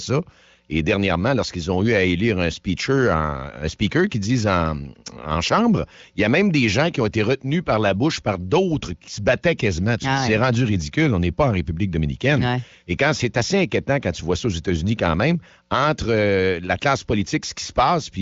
ça, et dernièrement, lorsqu'ils ont eu à élire un speaker, un speaker qui dise en, en chambre. Il y a même des gens qui ont été retenus par la bouche par d'autres qui se battaient quasiment. Ah c'est rendu ridicule. On n'est pas en République dominicaine. Et quand c'est assez inquiétant quand tu vois ça aux États-Unis quand même, entre euh, la classe politique, ce qui se passe, puis